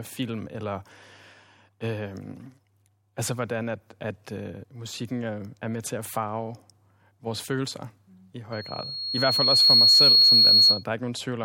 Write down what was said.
film, eller øh, altså hvordan at, at øh, musikken er, er med til at farve vores følelser i høj grad. I hvert fald også for mig selv som danser. Der er ikke nogen tvivl